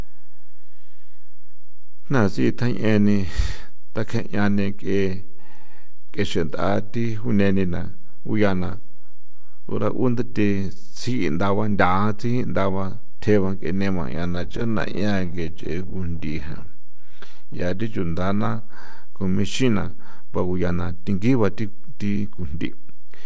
jassi tjaneni dakeani ke ke xen tha thi jineni u yaa naa ura unda the tsji ni undagua ntha ngua tjeba ni a naa ke nche kundi ncha di thi chunda na k ixin na ko yaa thi ngiva